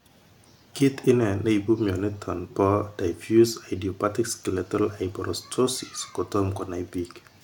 Kit ine ne ipu mioniton po Diffuse idiopathic skeletal hyperostosis kotom konai pik.